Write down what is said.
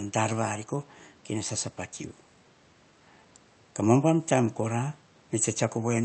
daar variko kene sasa pa kiu kama umbam taim kora ne tsitsiako